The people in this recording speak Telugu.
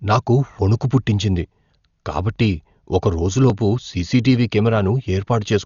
నాకు వణుకు పుట్టించింది, కాబట్టి ఒక రోజులోపు సీసీటీవీ కెమెరాను ఏర్పాటు